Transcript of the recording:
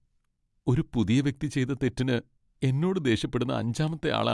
ഒരു പുതിയ വ്യക്തി ചെയ്ത തെറ്റിന് എന്നോട് ദേഷ്യപ്പെടുന്ന അഞ്ചാമത്തെ